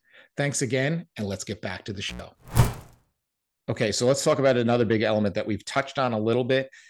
Thanks again, and let's get back to the show. Okay, so let's talk about another big element that we've touched on a little bit